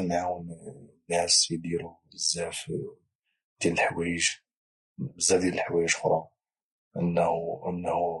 نعاون الناس يديروا بزاف ديال الحوايج اخرى انه